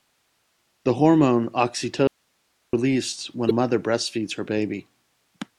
The hormone oxytocin released when mother breastfeeds her baby.